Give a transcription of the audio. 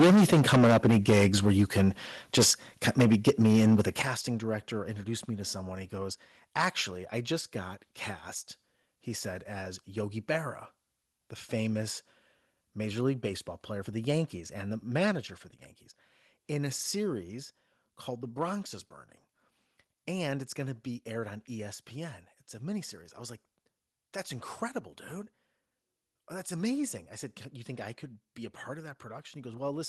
you have anything coming up, any gigs where you can just maybe get me in with a casting director or introduce me to someone? He goes, actually, I just got cast, he said, as Yogi Berra, the famous Major League Baseball player for the Yankees and the manager for the Yankees, in a series called The Bronx is Burning and it's going to be aired on ESPN. It's a miniseries. I was like, that's incredible, dude. Oh, that's amazing. I said, you think I could be a part of that production? He goes, well, listen,